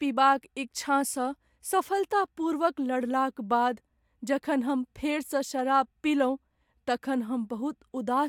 पीबाक इच्छासँ सफलतापूर्वक लड़लाक बाद जखन हम फेरसँ शराब पीलहुँ तखन हम बहुत उदास